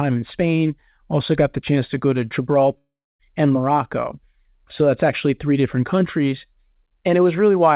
time in Spain, also got the chance to go to Gibraltar and Morocco. So that's actually three different countries. And it was really wild